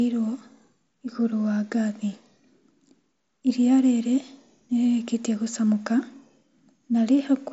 igũrũ wa ngathi. Iriya rĩrĩ nĩrĩrĩkĩtie gũcamũka na rĩ hakuhĩ